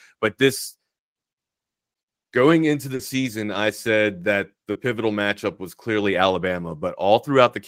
but this going into the season, I said that the pivotal matchup was clearly Alabama, but all throughout the